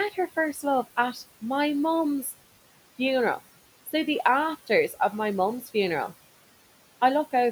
her first love at my mum's funeral. So the afters of my mum's funeral, I look